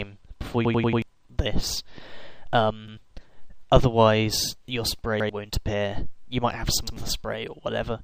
before you start this. Um, Otherwise, your spray won't appear. You might have some other spray or whatever.